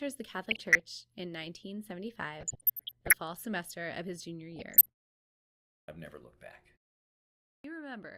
the Catholic Church in 1975, the fall semester of his junior year. I've never looked back. you remember,